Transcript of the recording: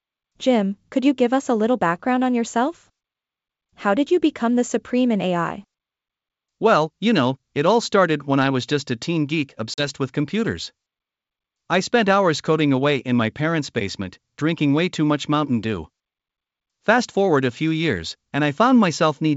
Jim, could you give us a little background on yourself? How did you become the supreme in AI? Well, you know, it all started when I was just a teen geek obsessed with computers. I spent hours coding away in my parents' basement, drinking way too much Mountain Dew. Fast forward a few years, and I found myself knee